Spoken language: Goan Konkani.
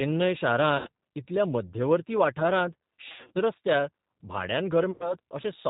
चेन्नय शारांत इतल्या मध्यवर्ती वाठारांत शांत रस्त्यार भाड्यान घर अशें